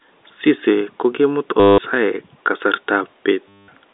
Cisse' kokimuut opisaek kasartaab beet